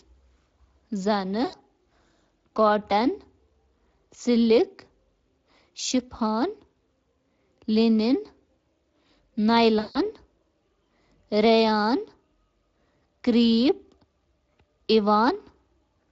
linen: اکھ قۄدرٔتی کپُر چمڑٕ: اکھ قۄدرٔتی کپُر بانٛس: اکھ کم عام کپُر